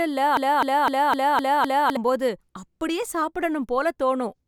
பார்க்கும்போது அப்படியே சாப்பிடணும் போல தோணும்